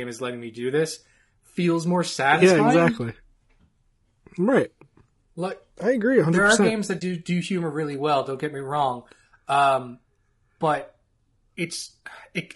is letting me do this. Feels more satisfying. Yeah, exactly. Right. Like I agree. 100%. There are games that do do humor really well. Don't get me wrong, um, but it's it,